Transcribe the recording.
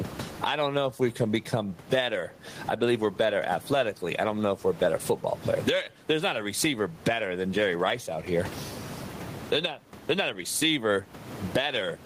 I don't know if we can become better. I believe we're better athletically. I don't know if we're a better football player. There, there's not a receiver better than Jerry Rice out here. They're not, They're not a receiver better